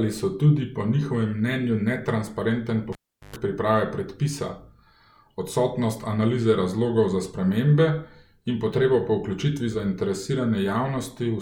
so tudi po njihovem mnenju netransparenten priprave predpisa, odsotnost analize razlogov za spremembe in potrebo po vključitvi zainteresirane javnosti v